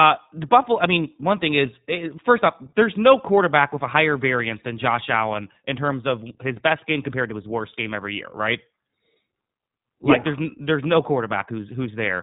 the Buffalo. I mean, one thing is, eh, first off, there's no quarterback with a higher variance than Josh Allen in terms of his best game compared to his worst game every year, right? Like yeah. there's there's no quarterback who's who's there